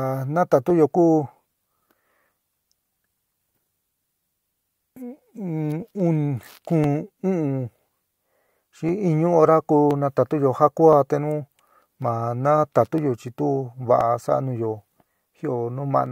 ja natatuyo ku kuún u'un xi iñu hora ko natatuyo ja kuaá te nu ma natatuyo chi tu va'a sa'a núyo jɨo numa'ana